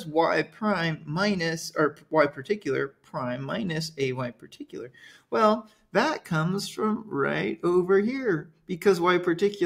y prime minus, or y particular prime minus ay particular? Well, that comes from right over here, because y particular